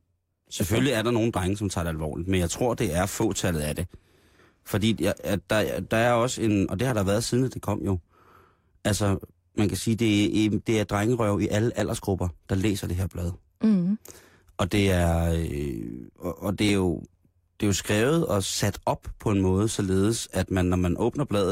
Selvfølgelig er der nogle drenge, som tager det alvorligt, men jeg tror, det er fåtallet af det. Fordi at der, der er også en, og det har der været siden det kom jo, altså man kan sige, det er, det er drengerøv i alle aldersgrupper, der læser det her blad. Mm. Og det er øh, og, og det er jo det er jo skrevet og sat op på en måde således at man når man åbner bladet